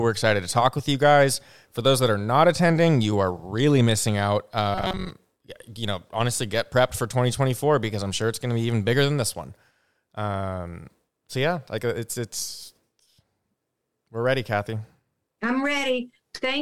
We're excited to talk with you guys. For those that are not attending, you are really missing out. Um, you know, honestly, get prepped for 2024 because I'm sure it's going to be even bigger than this one. Um, so yeah, like uh, it's it's we're ready, Kathy. I'm ready. Thank